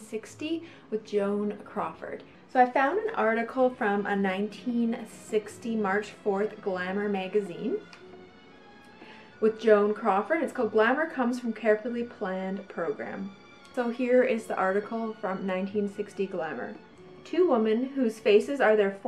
1960 with Joan Crawford. So I found an article from a 1960 March 4th Glamour magazine with Joan Crawford. It's called Glamour Comes from Carefully Planned Program. So here is the article from 1960 Glamour. Two women whose faces are their